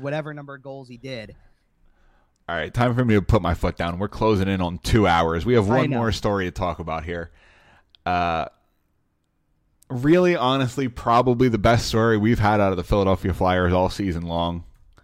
whatever number of goals he did. All right, time for me to put my foot down. We're closing in on two hours. We have one more story to talk about here. Uh, really, honestly, probably the best story we've had out of the Philadelphia Flyers all season long.